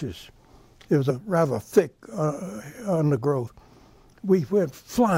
It was a rather thick uh, undergrowth. We went flying